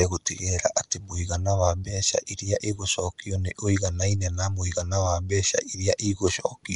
gũtigĩrĩra atĩ mũigana wa mbeca iria igũcokio nĩ ũiganaine na mũigana wa mbeca iria igũcokio.